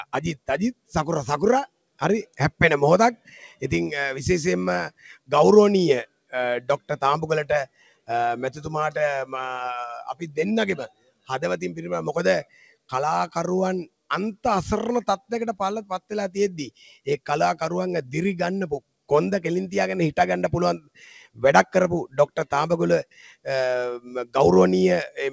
අජිත් අජිත් සකුර සකුර හරි හැප්පෙන මොහොතක් ඉතින් විශේෂයෙන්ම ගෞරවනීය ඩොක්ට තාම්පුකලට මැතිතුමාට අපි දෙන්නගෙම හදවතින් පිරිම මොකද කලාකරුවන් අන්ත අසරණ තත්වකට පල්ලත් පත්වෙලා තියෙද්දී. ඒ කලාකරුවන් දිරි ගන්න පොක්. කොන්ද කෙලින්තියාගෙන හිටගන්න පුළුවන් වැඩක් කරපු ඩොක්ටර් තාඹගුල ගෞරවනීය